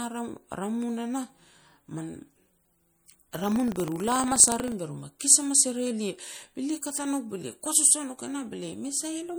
na ramun e nah, man ramun, be ru e la hamas a rim me kis hamas e re lia. Be lia kat a nouk be lia kosos o nouk e nah, be lia, "Me sei e